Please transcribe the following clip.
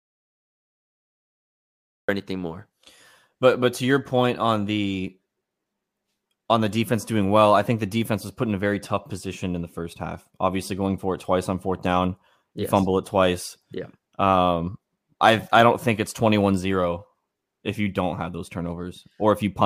anything more. But but to your point on the on the defense doing well, I think the defense was put in a very tough position in the first half. Obviously, going for it twice on fourth down, yes. fumble it twice. Yeah. Um, I I don't think it's 21-0 if you don't have those turnovers or if you punt